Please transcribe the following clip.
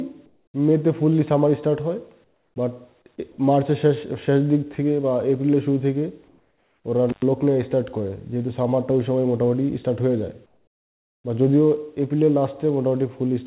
মেতে fully summer start হয় but মার্চের শেষ শেষ দিক থেকে বা এপ্রিলের শুরু থেকে ওরা লোক নিয়ে স্টার্ট করে যেহেতু সামারটা ওই সময় মোটামুটি স্টার্ট হয়ে যায় বা যদিও এপ্রিলের লাস্টে মোটামুটি ফুল